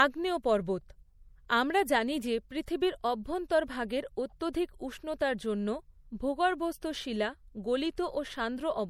আগ্নেয় পর্বত আমরা জানি যে পৃথিবীর অভ্যন্তরভাগের অত্যধিক উষ্ণতার জন্য ভূগর্ভস্থ শিলা গলিত ও সান্দ্র